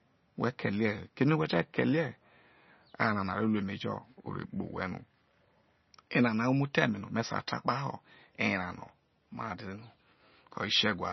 whe kelie he keme whe te kelie arao na o re ru emejo o re re owhe no-enana ho umutho eme no me sai ta kpahe erao no who de-oye shegware.